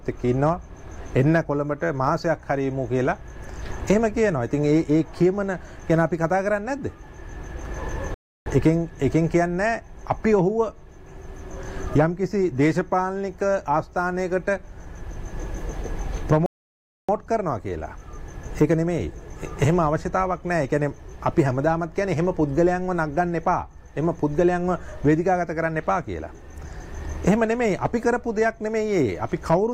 එක්ක ඉන්නවා එන්න කොළඹට මාසයක් හරියමු කියලා එහෙම කියනවා. ඉතින් ඒ ඒ කියමන ගැන අපි කතා කරන්නේ නැද්ද? එකෙන් එකෙන් කියන්නේ අපි ඔහුව යම්කිසි දේශපාලනික ආස්ථානයකට ප්‍රමෝට් කරනවා කියලා. ඒක නෙමෙයි. එහෙම අවශ්‍යතාවක් නැහැ. ඒ කියන්නේ අපි හැමදාමත් කියන්නේ එහෙම පුද්ගලයන්ව නගන්න එපා. එහෙම පුද්ගලයන්ව වේදිකාගත කරන්න එපා කියලා. එහෙම නෙමෙයි. අපි කරපු දෙයක් නෙමෙයි අපි කවුරුත්